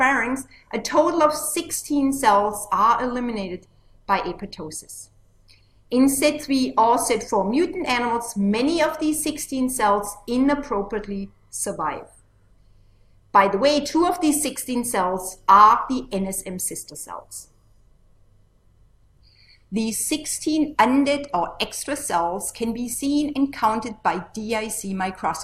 pharynx, a total of 16 cells are eliminated by apoptosis. In ced-3 or ced-4 mutant animals, many of these 16 cells inappropriately survive. By the way, two of these 16 cells are the NSM sister cells. These 16 undead or extra cells can be seen and counted by DIC microscopy.